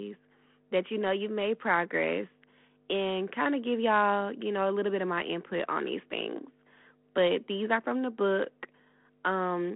that you know you've made progress and kind of give y'all, you know, a little bit of my input on these things. But these are from the book. Um,